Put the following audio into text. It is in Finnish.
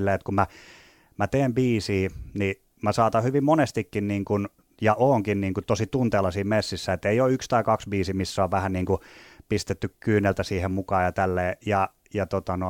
silleen, että kun mä, mä teen biisiä, niin mä saatan hyvin monestikin niin kuin, ja oonkin niin kuin tosi tunteella siinä messissä, että ei ole yksi tai kaksi biisi, missä on vähän niin kuin pistetty kyyneltä siihen mukaan ja tälleen, ja, ja tota noin,